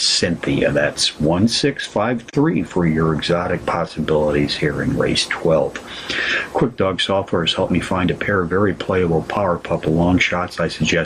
Cynthia. That's 1653 for your exotic possibilities here in race 12. Quick Dog Software has helped me find a pair of very playable Power Pup long shots. I suggest